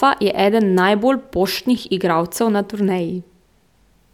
je eden najbolj poštnih igralcev na turneji.